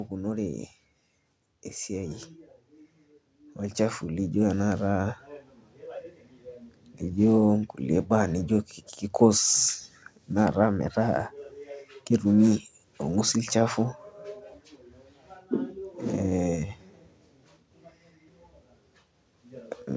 naapukunore esiai olchafu lijio ele nijio onkulie baa nijio ki cause metaa metaa ketumi orng'usil sapuk ee